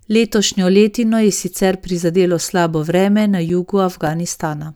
Letošnjo letino je sicer prizadelo slabo vreme na jugu Afganistana.